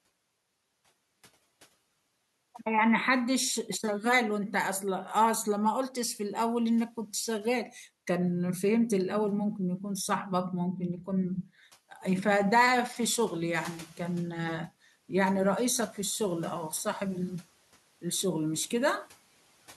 يعني حدش شغال وانت اصلا اصلا ما قلتش في الاول انك كنت شغال كان فهمت الاول ممكن يكون صاحبك ممكن يكون فده في شغل يعني كان آه، يعني رئيسك في الشغل او صاحب ال- الشغل مش كده